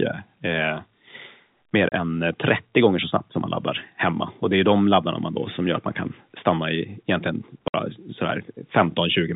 blir det? Eh, mer än 30 eh, gånger så snabbt som man laddar hemma. Och det är de laddarna man då som gör att man kan stanna i egentligen bara 15-20